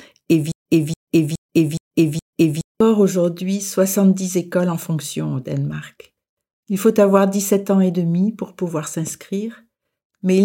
et encore aujourd'hui 70 écoles en fonction au Danemark. Il faut avoir 17 ans et demi pour pouvoir s'inscrire, mais il